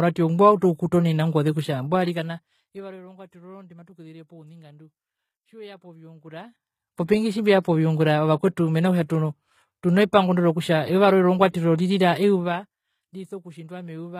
moradio ngwautu okukutonena kutja mbwae arikana euva roe rongwatero oondo matukuzerirepo ouningandu tjiweya poviungura popengi tjimbeya poviungura mena kutja ovakwetu mena rokutja tunepango ndo rokutja eyuva roye rongwatero tuyuva ndiso kutjindwa meyuva